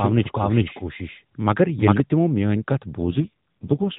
رکاونٕچ کوشش مگر ییٚلہ نہٕ تمو میٛٲنۍ کتھ بوٗزٕے، بہٕ گوس